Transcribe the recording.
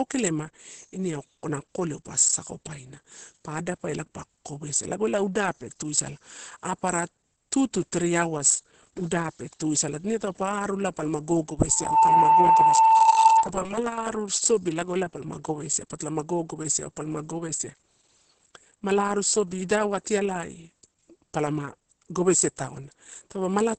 bobokeleema in eau kokoleu pa sakopaina. Pa adapaia lago pa gowesia lago ela udape tuisala, apara two to three hours uda pee tuisala. Ine taupe arulalao palama gogowesia eu, palama gogowesiaeu, taupe mala aru sosobi lago ela palama gogowesiaeu, patolama gogowesiaeu, palama gowesia. Mala aru asosobi idai hour tialai palama gowese tauna, taupe mala